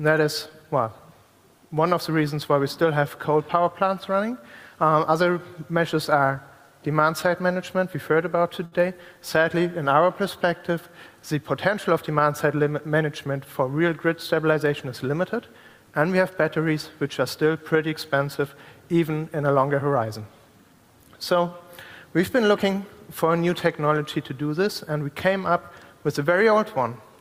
That is, well, one of the reasons why we still have coal power plants running. Um, other measures are demand-side management, we've heard about today. Sadly, in our perspective, the potential of demand-side management for real grid stabilization is limited, and we have batteries which are still pretty expensive, even in a longer horizon. So we've been looking for a new technology to do this, and we came up with a very old one,